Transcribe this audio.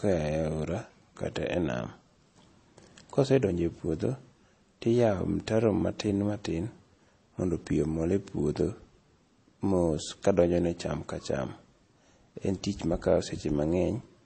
koaye aora kata enam . kosedonje puodho tiyaro mtaro matin matin mondo pii omol e puodho mos kadonjo ne cham ka cham. En tich ma kawo seche mang'eny